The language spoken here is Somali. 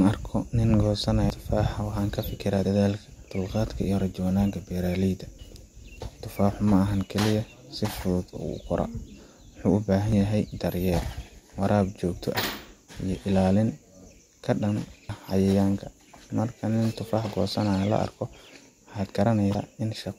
arko nin goosanaya tufaax, waxaan ka fikiraa dadaalka, dulqaadka iyo rajo wanaagga beeraleyda. Tufaaxu maaha mid kaliya si fudud u koraa wuxuu u baahan yahay daryeel, waraabin joogto ah, iyo ilaalin ka dhan ah cayayaanka. Marka nin tufaax goosanaya la arko, waxaad garanaysaa in shaqo